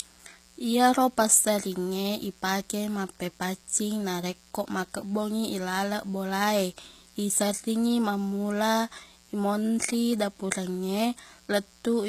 Iyaro passeringnge ipake mappepaccing narekko makebbongngi ilaleng bola e iserringngi mammula imonri dapurengnge lettuq